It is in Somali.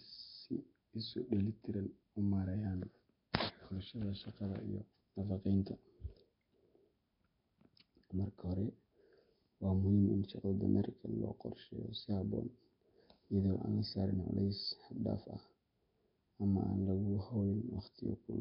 si isu dheellitiran u maareeyaan xulashada shaqada iyo nafaqeynta. Marka hore, waa muhiim in shaqada dameerka loo qorsheeyo si habboon, iyadoo aan la saarin culeys xad dhaaf ah ama aan lagu hawlin waqtiyo kulul